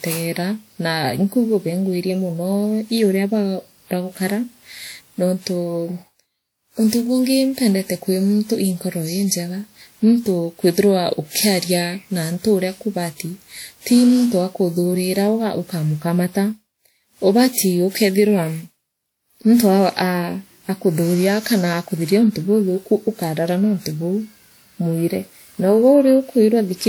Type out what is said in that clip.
ngitegeera naa inkwigua beengwiria mono ii uria bagukaraa nontuu untu bungi mpendete kwii muntu ii nkoro iinjega muntu kwithirwa ukiaria na antu uria kubati ti muntu akuthurira ukamu kanaate ubati ukeethirwa